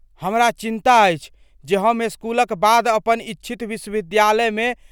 हमरा चिन्ता अछि जे हम इसकुलक बाद अपन इच्छित विश्वविद्यालयमे